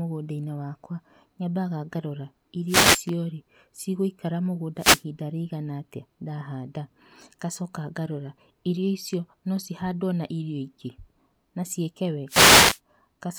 mũgũnda-inĩ wakwa nyamabaga ngarora irio icio rĩ, cigũikara mũgũnda ihinda rĩigana atĩa ndahanda? Ngacoka ngarora irio icio no cihandwo na irio ingĩ na ciĩke wega?